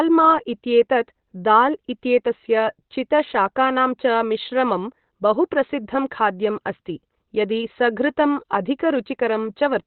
दाल्मा इत्येतत् दाल् इत्येतस्य चितशाकानां च मिश्रमम् बहुप्रसिद्धं खाद्यम् अस्ति, यदि सघृतम्, अधिक रुचिकरं च